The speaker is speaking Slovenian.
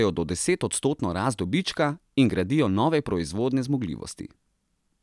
do desetodstotno rast dobička in gradijo nove proizvodne zmogljivosti.